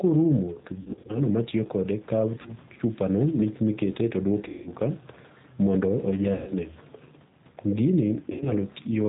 korumo to ng'ano matiyo kode kawo chupano mikete to duoke duka mondo ojasne. Gini inyalo tiyogo ,yore